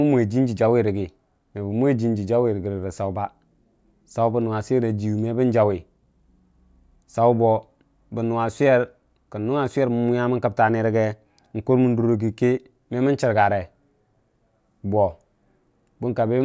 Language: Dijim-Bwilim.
mwe jən jərə rə tsau ba tsau bə nuwa swer ajii we bən jauuu tsau bo bər nuwa kən mwuya mən kəbtaw n'kurmən dur rəgəkə me mən chərgage bo